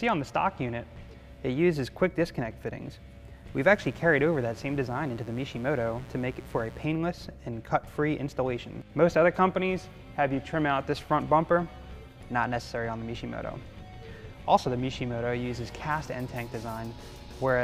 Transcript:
on the stock unit, it uses quick disconnect fittings, We've actually carried over that same design into the Mishimoto to make it for a painless and cut-free installation. Most other companies have you trim out this front bumper, not necessary on the Mishimoto. Also, the Mishimoto uses cast end tank design, whereas